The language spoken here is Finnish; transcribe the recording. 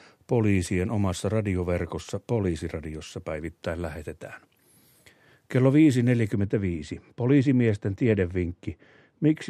poliisien omassa radioverkossa poliisiradiossa päivittäin lähetetään. Kello 5.45. Poliisimiesten tiedevinkki. Miksi